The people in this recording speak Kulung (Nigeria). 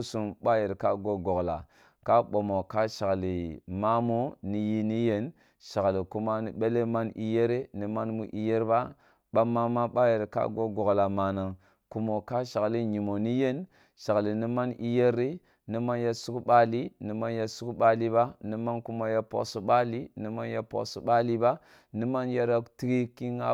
dukusam ba yer ka gog gogla ka boomo ka shagli mama nuji ni yen shagli kuma bele man iyere ni man mur iyer ba bam na ba yer ka goggogla manang kuma ka shagli nyima ne yen shagli nunan iyeri niman ba ya sug bali ne man iyeri ne man ye sugbali, ne man ya sug bale ba ne man kuma ya posi bali neman ya posi baliba niman yara teghi ki